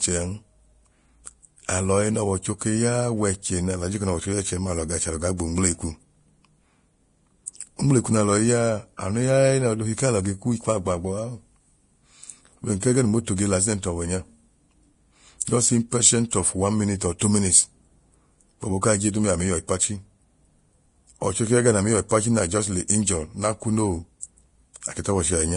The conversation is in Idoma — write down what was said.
t'ẹẹchẹa'n alọ ẹnọọwọicho ke ya w'ẹẹchẹ naalọ ike jiiko nọwọicho yẹẹchẹn ma alọ ga ẹchẹ alọ gaa gboo nwuleikwu. Unwuleyikwu naalọ iyaa anu ya naalọ ohi kaalọ ge kwu ikwua agbaagbọau bẹn kẹgẹẹ nu moto gee la acident ọwẹ nyaa just impatient of one minute or two minutes gbọbu kaa je duu a amii yọ ipachi ọwọicho ke ya gaa naa miiyọ ipachi nna just le injure na kwu noo ake tọọwọicho ainya.